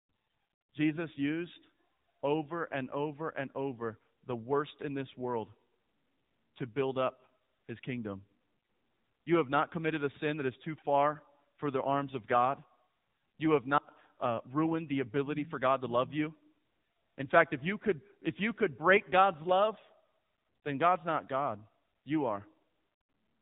Jesus used over and over and over the worst in this world to build up his kingdom. You have not committed a sin that is too far for the arms of God. You have not uh, ruined the ability for God to love you. In fact, if you could, if you could break God's love, then God's not God. You are.